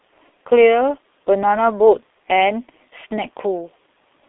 Clear Banana Boat and Snek Ku